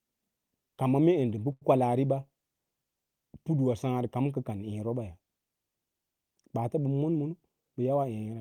rana ndə bə kwalaar ꞌ ba putwa saãd kam ka kan ẽe robma ɓaata ɓən non mono ɓə yawa ěě ra